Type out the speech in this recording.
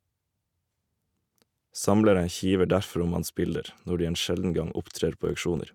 Samlere kiver derfor om hans bilder, når de en sjelden gang opptrer på auksjoner.